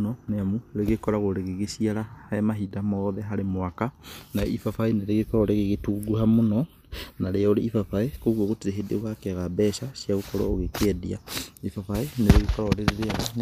mũno nĩ amu rĩgĩkoragwo rĩgĩgĩciara he mahinda mothe harĩ mwaka na ibabaĩ nĩ rĩgĩkoragwo rĩgĩgĩtunguha mũno, narĩo ibabaĩ, kũguo gũtirĩ hĩndĩ ũgakĩaga mbeca cia gũkorwo ũgĩkĩendia. Ibabaĩ nĩ rĩgĩkoragwo rĩrĩ rĩega nĩ